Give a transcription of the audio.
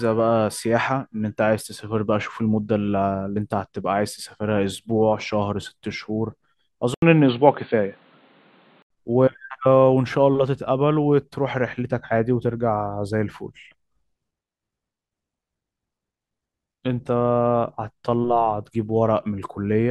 بقى سياحة إن أنت عايز تسافر بقى شوف المدة اللي اللي أنت هتبقى عايز تسافرها أسبوع شهر ست شهور أظن إن أسبوع كفاية و... آه، وإن شاء الله تتقبل وتروح رحلتك عادي وترجع زي الفل أنت هتطلع هتجيب ورق من الكلية